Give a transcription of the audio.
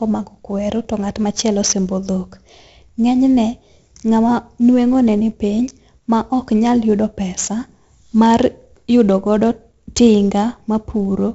komako kweru to ng'at machielo sembo dhok. Ng'eny ne, ng'ama nweng'o ne ni piny ma ok nyal yudo pesa mar yudo godo tinga mapuro